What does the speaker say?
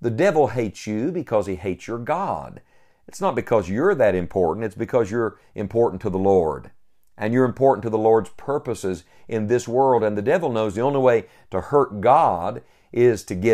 The devil hates you because he hates your God. It's not because you're that important, it's because you're important to the Lord. And you're important to the Lord's purposes in this world. And the devil knows the only way to hurt God is to get